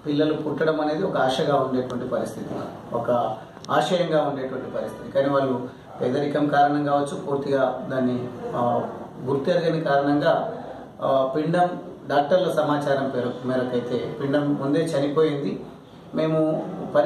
పిల్లలు పుట్టడం అనేది ఒక ఆశగా ఉండేటువంటి పరిస్థితి ఒక ఆశయంగా ఉండేటువంటి పరిస్థితి కానీ వాళ్ళు పేదరికం కారణం కావచ్చు పూర్తిగా దాన్ని గుర్తెరగని కారణంగా పిండం డాక్టర్ల సమాచారం మేరకైతే పిండం ముందే చనిపోయింది మేము